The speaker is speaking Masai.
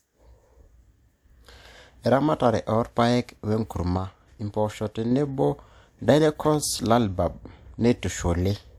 eramatare oorpaek we nkurma (impoosho tenebo dolichos lablab)neitushuli .